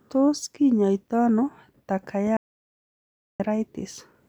Tos kinyaita ono Takayasu arteritis?